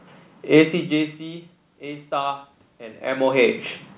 A C J C Astar and M O H